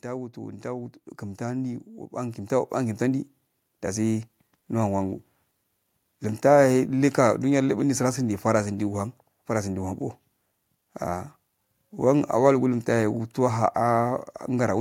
unta utul tandi upohikinta upuhikim tandi dasi nuha wan guntayehe luka duniya lebudi lasundi parasendiuhan parasidi unhabo ah wan awal ugumtahe inwa ha'a nga